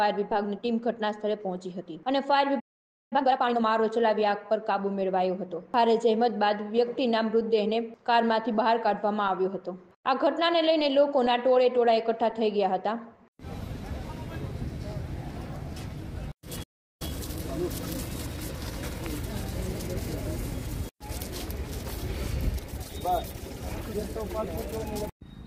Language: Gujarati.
ફાયર વિભાગની ટીમ ઘટના સ્થળે પહોંચી હતી અને ફાયર વિભાગ દ્વારા પાણીનો મારો ચલાવી આગ પર કાબુ મેળવાયો હતો ભારે જહેમત બાદ વ્યક્તિના મૃતદેહને કારમાંથી બહાર કાઢવામાં આવ્યો હતો આ ઘટનાને લઈને લોકોના ટોળે ટોળા એકઠા થઈ ગયા હતા Bak.